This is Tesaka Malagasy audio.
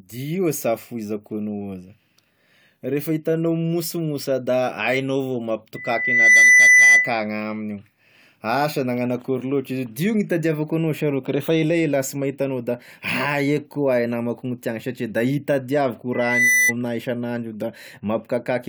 Dia io e s'afoizako anao oa za, rehefa hitanao mimonsimonsy ah da hainao avao mampitokaky agnahy da mikakaka agnah amin'io asa nagnano akory loatry izy d'io gn'hitadiavako anao sha rô, ka rehefa elaela ah sy mahita anao da aia koa i namako igny hintiagna satria da hitadiaviko i raha agnignao aminah isan'andro io da mampikakaky